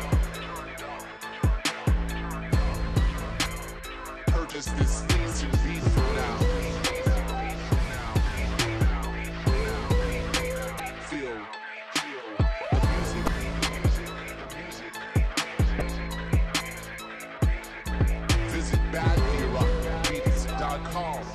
calm.